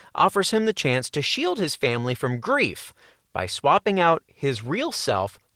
offers him the chance to shield his family from grief by swapping out his real self